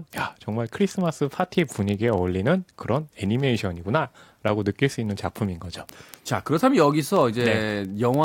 야 정말 크리스마스 파티 분위기에 어울리는 그런 애니메이션이구나라고 느낄 수 있는 작품인 거죠. 자 그렇다면 여기서 이제 네.